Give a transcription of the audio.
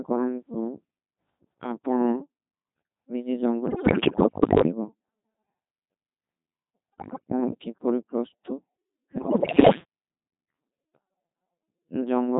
କରନେ ତୋ ଆପନୋ ମିଝେ ଜଂଗଲୋ କାଟିବା କୋ ପଡୀବା। ଆପନୋ କିପରୀ ଫ୍ରସ୍ତୁଥ ହୈବଵ। ଜଂଗଲୋ